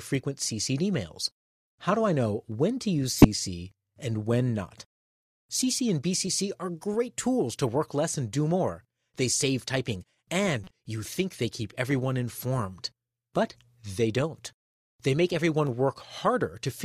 frequent CC'd emails. How do I know when to use CC and when not? CC and BCC are great tools to work less and do more. They save typing, and you think they keep everyone informed. But they don't. They make everyone work harder to